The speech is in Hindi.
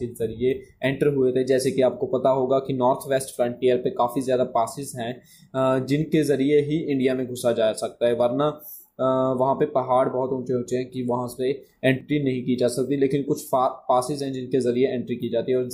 के जरिए एंटर हुए थे जैसे कि आपको पता होगा कि नॉर्थ वेस्ट फ्रंटियर पे काफ़ी ज़्यादा पासिस हैं जिनके ज़रिए ही इंडिया में घुसा जा सकता है वरना वहाँ पे पहाड़ बहुत ऊंचे ऊंचे हैं कि वहाँ से एंट्री नहीं की जा सकती लेकिन कुछ पासिस हैं जिनके ज़रिए एंट्री की जाती है और